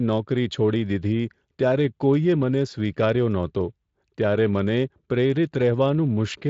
નોકરી છોડી દીધી ત્યારે કોઈએ મને સ્વીકાર્યો ન હતો ત્યારે મને પ્રેરિત રહેવાનું મુશ્કેલ